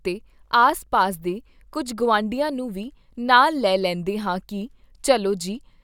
ਅਤੇ ਆਸ-ਪਾਸ ਦੇ ਕੁੱਝ ਗੁਆਂਢੀਆਂ ਨੂੰ ਵੀ ਨਾਲ ਲੈ ਲੈਂਦੇ ਹਾਂ ਕਿ, ਚੱਲੋ ਜੀ